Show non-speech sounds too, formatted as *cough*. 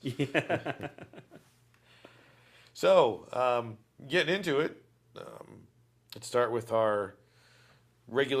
*laughs* Yeah. *laughs* so um, getting into it. Um, Let's start with our regular